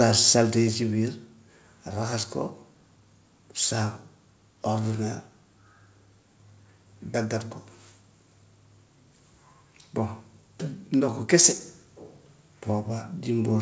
bagaas saleté yi ci biir, raxas ko saabu ordinaire, daggat ko, bon ndoxu kese, poobar, jumbo,